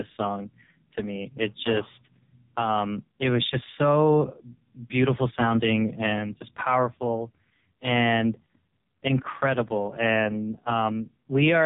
song to me. It just um, it was just so beautiful sounding and just powerful and incredible. And um, we